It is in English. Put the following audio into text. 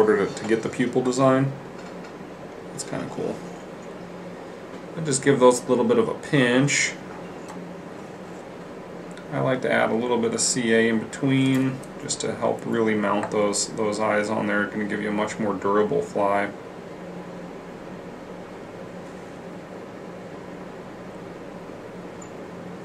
order to, to get the pupil design. It's kind of cool. I just give those a little bit of a pinch. I like to add a little bit of CA in between just to help really mount those those eyes on there. It's going to give you a much more durable fly.